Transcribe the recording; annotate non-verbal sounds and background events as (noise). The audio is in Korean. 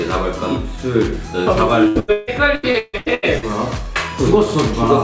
사갈까? 입술 너 네, 사갈 (laughs) 왜 헷갈리게 해? 뭐야? 죽었어 누가